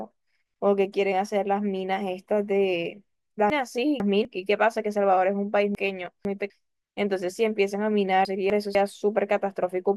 o que quieren hacer las minas estas de... Las minas, sí. ¿Y qué pasa? Que Salvador es un país muy pequeño. Entonces, si empiezan a minar, eso sería súper catastrófico